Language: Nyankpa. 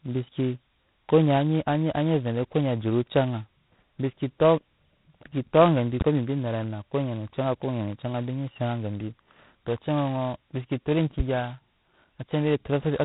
bisii konyɛ anyi vɛɛ de kanye cut ocɛɛ bisiki konyɛ anyi vɛɛ de kanyɛ cut ocɛɛ anga biseke tot tot gebi kobwe binetannaa konye no oce anda konye no ocɛ aŋa binyi sena gebik biseke tot enke gya avɛɛ bi